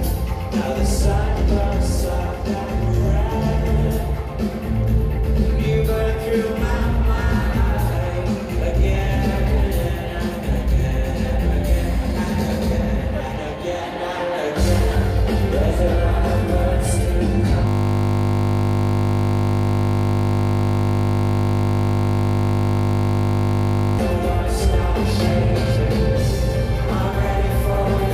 side by side.